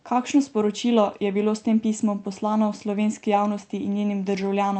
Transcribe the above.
Kakšno sporočilo je bilo s tem pismom poslano slovenski javnosti in njenim državljanom?